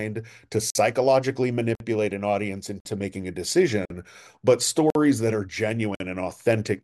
to psychologically manipulate an audience into making a decision, but stories that are genuine and authentic